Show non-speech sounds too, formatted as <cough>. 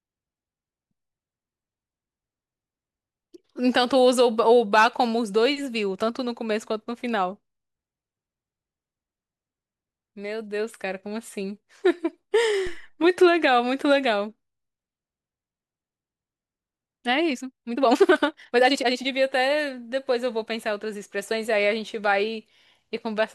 Então tu usa o, ba- o bar como os dois viu, tanto no começo quanto no final. Meu Deus, cara, como assim? <laughs> Muito legal, muito legal. É isso. Muito bom. <laughs> Mas a gente, a gente devia até. Depois eu vou pensar em outras expressões, e aí a gente vai e, e conversa